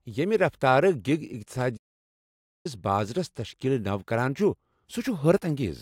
ییٚمہ رفتار گیگ اقتصادِیات کس بازرس تشکیل نو٘ کران چھُ سُہ چھُ حٲرت انگیز۔